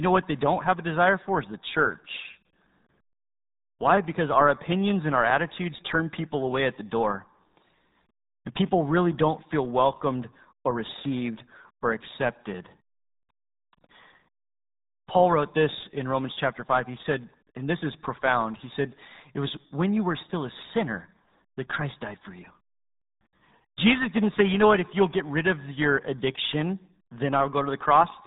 know what they don't have a desire for is the church. Why? Because our opinions and our attitudes turn people away at the door. And people really don't feel welcomed or received or accepted. Paul wrote this in Romans chapter 5. He said, and this is profound, he said, It was when you were still a sinner that Christ died for you. Jesus didn't say, You know what, if you'll get rid of your addiction, then I'll go to the cross.